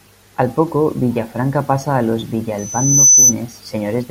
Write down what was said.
Al poco Villafranca pasa a los Villalpando-Funes, señores de